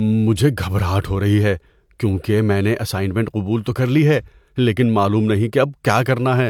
مجھے گھبراہٹ ہو رہی ہے کیونکہ میں نے اسائنمنٹ قبول تو کر لی ہے لیکن معلوم نہیں کہ اب کیا کرنا ہے۔